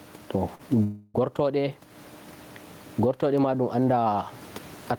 gortonde ma ndun anda a